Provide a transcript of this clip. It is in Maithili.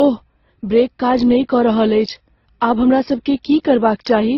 ओह, ब्रेक काज नहि कऽ रहल अछि। आब हमरा सबकेँ की करबाक चाही?